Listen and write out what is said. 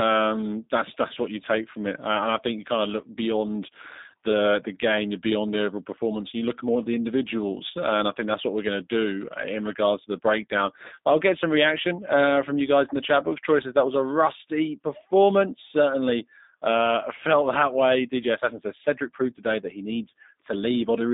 Um, that's that's what you take from it, uh, and I think you kind of look beyond the the game, you beyond the overall performance, and you look more at the individuals. And I think that's what we're going to do uh, in regards to the breakdown. But I'll get some reaction uh, from you guys in the chat box. Troy says that was a rusty performance, certainly uh, felt that way. DJ Assassin says Cedric proved today that he needs to leave. Odorile